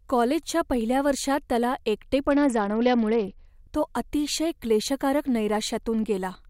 कॉलेजच्या पहिल्या वर्षात त्याला एकटेपणा जाणवल्यामुळे तो अतिशय क्लेशकारक नैराश्यातून गेला.